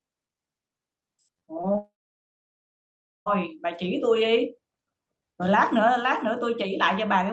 Ồ, rồi, bà chỉ tôi đi. Rồi lát nữa, lát nữa tôi chỉ lại cho bà cái